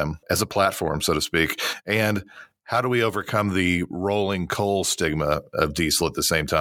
them as a platform, so to speak? And how do we overcome the rolling coal stigma of diesel at the same